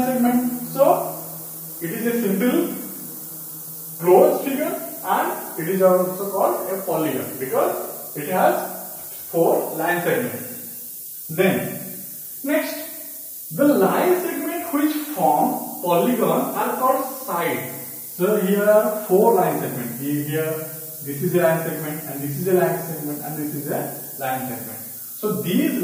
segment so it is a simple closed figure and it is also called a polygon because it has four line segment. Then next the line segment which form polygon are called side. So here are four line segment. Here, this is a line segment, and this is a line segment, and this is a line segment. So these